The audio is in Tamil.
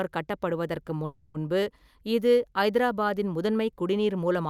கட்டப்படுவதற்கு முன்பு இது ஐதராபாத்தின் முதன்மை குடிநீர் மூலமாக